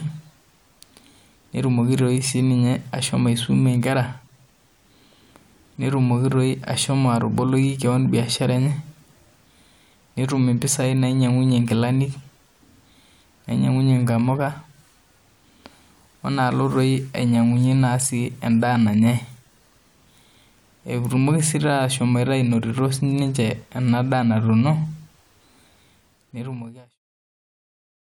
netum asiumie inkera netum naabolie biashara enye olainyiang'unyie inkilani onaalo doi ainyiang'unyie naa sii endaa nanyai etumoki ashom ainoto ena daa natuuno netumoki ashom ainosa